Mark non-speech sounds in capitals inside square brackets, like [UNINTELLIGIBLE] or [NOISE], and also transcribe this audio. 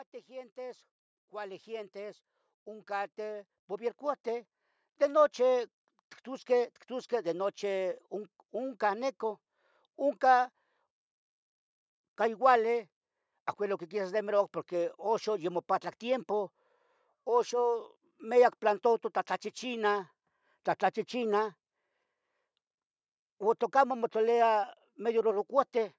cateh gentis cuali gentes oncateh povircohtin de noche tictusqueh ictosqueh de nochi oncan neco oncan caiuali [UNINTELLIGIBLE] porqui oxon yomopatlac tiempo oxon miyac plantonto tlachichina tlatlachichina o tlacamo motlaliah [HESITATION] medio lohlocuhtin